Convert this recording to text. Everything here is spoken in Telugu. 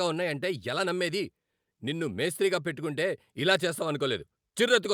ఉన్నాయంటే ఎలా నమ్మేది! నిన్ను మేస్త్రిగా పెట్టుకుంటే ఇలా చేస్తావనుకోలేదు. చిర్రెత్తుకొస్తోంది!